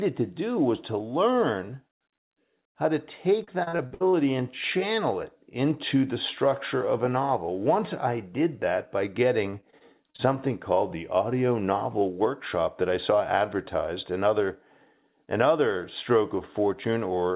to do was to learn how to take that ability and channel it into the structure of a novel. Once I did that by getting something called the audio novel workshop that I saw advertised, another another stroke of fortune or